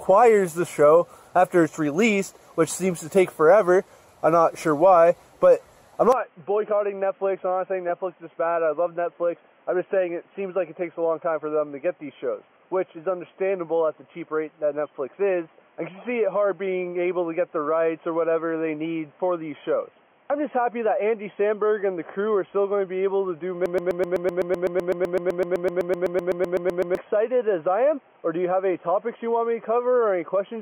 acquires the show after it's released, which seems to take forever. I'm not sure why, but I'm not boycotting Netflix. I'm not saying Netflix is bad. I love Netflix. I'm just saying it seems like it takes a long time for them to get these shows, which is understandable at the cheap rate that Netflix is. I can see it hard being able to get the rights or whatever they need for these shows. I'm just happy that Andy Samberg and the crew are still going to be able to do excited as I am? or do you have any topics you want me to cover or any questions